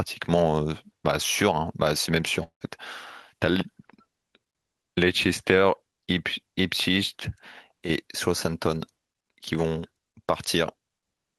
pratiquement euh, bah sûr, hein. bah c'est même sûr fait. T'as Le- Leicester, Ip- Ipswich et Southampton qui vont partir.